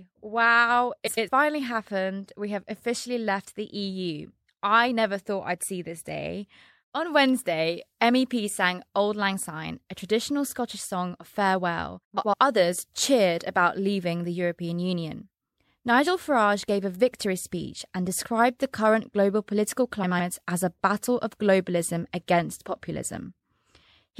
wow, it's finally happened. We have officially left the EU. I never thought I'd see this day. On Wednesday, MEPs sang Auld Lang Syne, a traditional Scottish song of farewell, while others cheered about leaving the European Union. Nigel Farage gave a victory speech and described the current global political climate as a battle of globalism against populism.